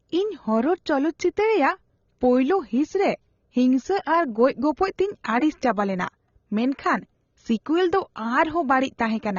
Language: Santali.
ᱤᱧ ᱦᱚᱨᱟᱨ ᱪᱚᱞᱚᱛ ᱪᱤᱛᱟᱹᱨ ᱨᱮᱭᱟᱜ ᱯᱳᱭᱞᱳ ᱦᱤᱸᱥ ᱨᱮ ᱦᱤᱝᱥᱟᱹ ᱟᱨ ᱜᱚᱡᱼᱜᱚᱯᱚᱡ ᱛᱮᱧ ᱟᱹᱲᱤᱥ ᱪᱟᱵᱟ ᱞᱮᱱᱟ, ᱢᱮᱱᱠᱷᱟᱱ ᱥᱤᱠᱩᱭᱮᱞ ᱫᱚ ᱟᱨᱦᱚᱸ ᱵᱟᱹᱲᱤᱡ ᱛᱟᱦᱮᱸ ᱠᱟᱱᱟ